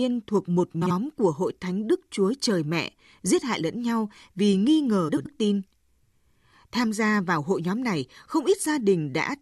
viên thuộc một nhóm của Hội Thánh Đức Chúa Trời Mẹ giết hại lẫn nhau vì nghi ngờ đức tin – Tham gia vào hội nhóm này, không ít gia đình đã